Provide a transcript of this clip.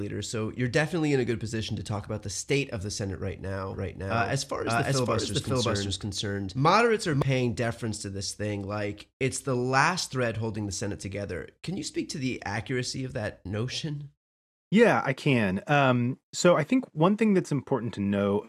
Leader, so you're definitely in a good position to talk about the state of the Senate right now. Uh, as far as the filibuster is concerned, moderates are paying deference to this thing like it's the last thread holding the Senate together. Can you speak to the accuracy of that notion? Yeah, I can. Um, so I think one thing that's important to know